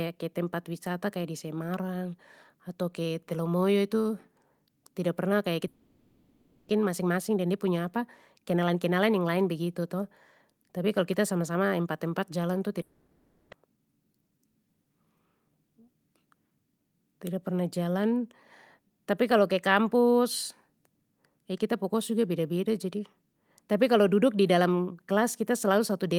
ke-ke tempat wisata kaya di semarang, atau ke telemoyo itu tida pernah kaya kita mungkin masing masing deng de punya kenalan kenalan yang lain begitu to, tapi kalo kita sama sama empat empat jalan tu tida Tida pernah jalan, tapi kalo ke kampus, ih kita pu kos juga beda beda jadi, tapi kalo duduk di dalam kelas kita selalu satu